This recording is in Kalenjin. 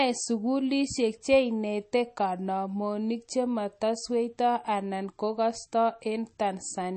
sugulisieg che inete kanamonik chema sweito anan kogasato en Tanzania